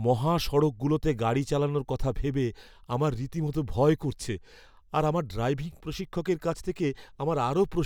মহাসড়কগুলোতে গাড়ি চালানোর কথা ভেবে আমার রীতিমতো ভয় করছে আর আমার ড্রাইভিং প্রশিক্ষকের কাছ থেকে আমার আরও